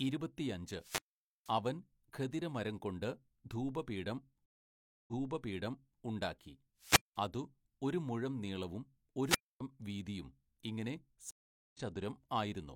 ഇരുപത്തിയഞ്ച്, അവൻ ഖദിരമരം കൊണ്ട് ധൂപപീഠം ഉണ്ടാക്കി അതു ഒരു മുഴം നീളവും ഒരു വീതിയും ഇങ്ങനെ സമചതുരം ആയിരുന്നു.